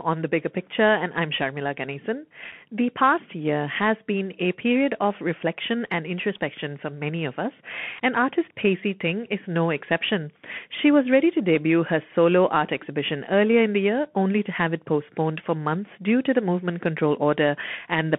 on the Bigger Picture, and I'm Sharmila Ganesan. The past year has been a period of reflection and introspection for many of us, and artist Pacey Ting is no exception. She was ready to debut her solo art exhibition earlier in the year, only to have it postponed for months due to the movement control order and the